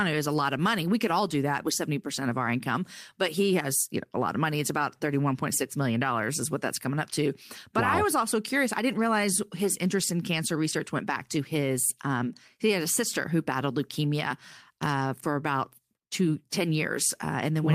is a lot of money. We could all do that with 70% of our income, but he has you know, a lot of money. It's about $31.6 million is what that's coming up to. But wow. I was also curious. I didn't realize his interest in cancer research went back to his, um, he had a sister who battled leukemia uh, for about to 10 years uh, and then went